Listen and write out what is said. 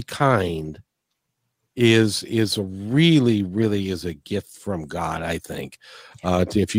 kind is is really really is a gift from god i think uh if